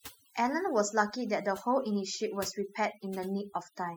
Alan was lucky that the hole in his ship was repaired in the nick of time